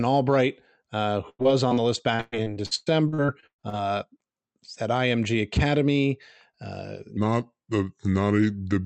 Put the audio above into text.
Albright, uh, who was on the list back in December uh, at IMG Academy. Uh, not the not a, the biggest